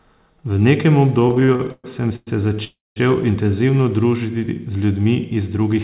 V nekem obdobju sem se začel intenzivno družiti z ljudmi iz drugih